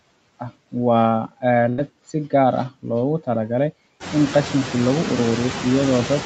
ah waa aalad si gaar ah loogu talagalay in qashinka lagu ururiyo, iyadoo dadka